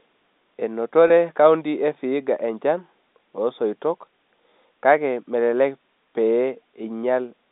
Enotore kaunti e Vihiga enchan oo soitok , kake mmelelek pee einyial